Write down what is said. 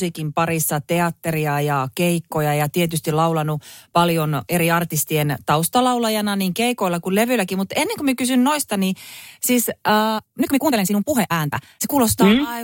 musiikin parissa, teatteria ja keikkoja ja tietysti laulanut paljon eri artistien taustalaulajana niin keikoilla kuin levyilläkin. Mutta ennen kuin mä kysyn noista, niin siis äh, nyt kun mä kuuntelen sinun puheääntä, se kuulostaa mm? aivan